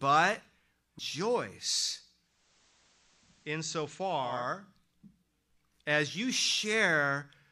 but rejoice insofar as you share